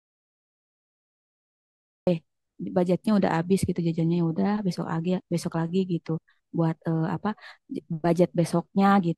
deh. Budgetnya udah habis gitu jajannya udah besok lagi besok lagi gitu buat eh, apa j- budget besoknya gitu,